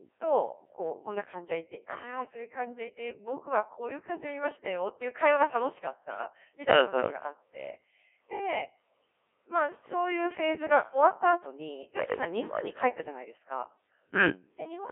とこうこんな患者いてああそういう患者いて僕はこういう患者いましたよっていう会話が楽しかったみたいなところがあって、うんうん、でまあ、そういうフェーズが終わった後に、太一さん、日本に帰ったじゃないですか。うん。で、日本